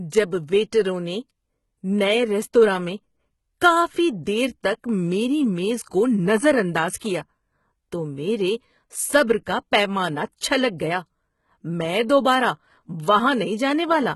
جب ویٹروں نے نئے ریستوراں میں کافی دیر تک میری میز کو نظر انداز کیا تو میرے صبر کا پیمانہ چھلک گیا۔ میں دوبارہ وہاں نہیں جانے والا۔